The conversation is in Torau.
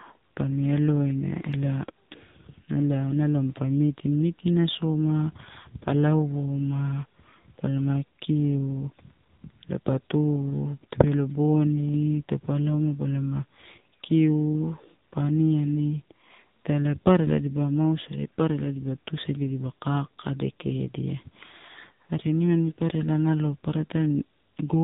Pani elowainaela, ela nalo mampa meeting asoma, pa lauouma, pa kikiu, pa tu. Tape lo boni taupa lauma palama kikiu pa aniani italai, papara dipa mausu are papara dipa tuisadia dipa kakadeke edia. Are nimani papara ela nalo papara taim